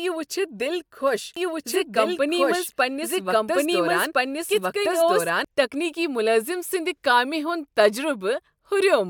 یہ وٕچھتھ دل خۄش ز کمپنی منٛز پننس وقتس دوران کتھ کٔنۍ اوس تکنیکی ملٲزم سند کامہ ہند تجربہٕ ہریومت۔